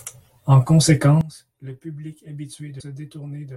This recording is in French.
En conséquence, le public habitué de se détourner de